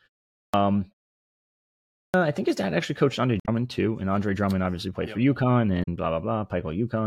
Um, uh, I think his dad actually coached Andre Drummond too, and Andre Drummond obviously played yep. for UConn and blah blah blah, Pike UConn.